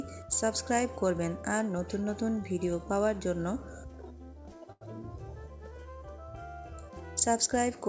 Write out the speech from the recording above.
subscribe করবেন আর নতুন নতুন ভিডিও পাওয়ার জন্য সাবস্ক্রাইব